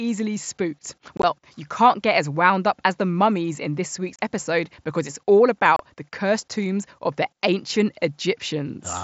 easily spooked. Well, you can't get as wound up as the mummies in this week's episode because it's all about the cursed tombs of the ancient Egyptians. Ah,